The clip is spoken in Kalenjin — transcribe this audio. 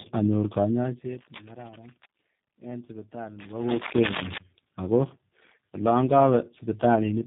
anyor konyoiset nekararan en sipitali nepo kokwenyun ako olon kowee sipitalinito